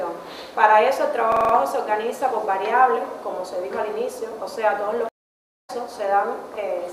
Para eso el trabajo se organiza por variables, como se dijo al inicio, o sea, todos los procesos se, dan, eh,